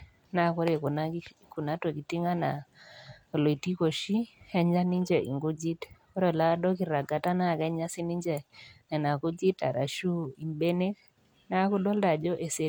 naa ore Kuna tokitin anaa oloitikoshi enye ninche inkujit, ore olaado kiragata naa Kenya sinye Nena kujit arashu imbenek, neaku idolita ajo